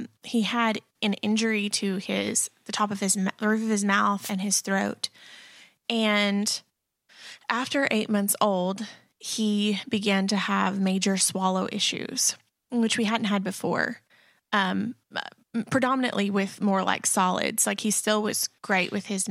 he had an injury to his the top of his the roof of his mouth and his throat, and after eight months old, he began to have major swallow issues, which we hadn't had before um, predominantly with more like solids. Like he still was great with his